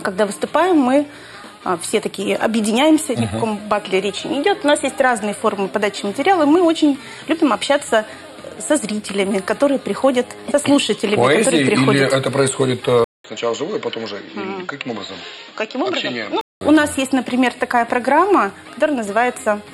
когда выступаем, мы а, все такие объединяемся, ни в каком батле речи не идет. У нас есть разные формы подачи материала. и Мы очень любим общаться со зрителями, которые приходят, со слушателями, Поэзия, которые приходят. Или это происходит э, ну, сначала живое, потом уже mm. каким образом? Каким образом? Общение ну происходит. вот у нас есть, например, такая программа, которая называется